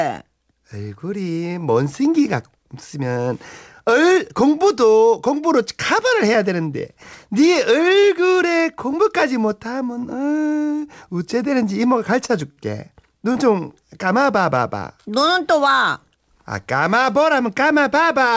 얼굴이 못생기같으면 얼 공부도 공부로 커버를 해야 되는데 네 얼굴에 공부까지 못하면 어, 우째되는지 이모가 가르쳐줄게. 눈 좀 감아봐봐봐. 눈은 또 와. 아 감아보라면 감아봐봐.